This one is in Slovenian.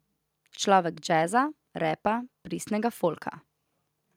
Človek džeza, repa, pristnega folka.